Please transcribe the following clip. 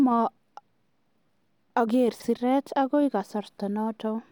ager sigiriet akoy kasarta notok